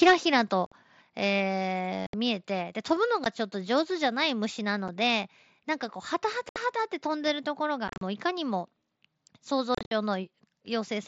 らひらと、え見えてで飛ぶのがちょっと上手じゃない虫なのでなんかこうハタハタハタって飛んでるところがもういかにも想像上の妖精